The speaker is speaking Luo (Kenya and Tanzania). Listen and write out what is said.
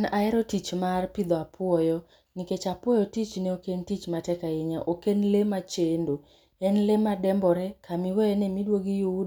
ahero tich mar pidho apuoyo nikech apuoyo tichne ok en tich matek ahinya. Ok en lee machendo. En lee madembore. Kama iweye no emiduogo iyude.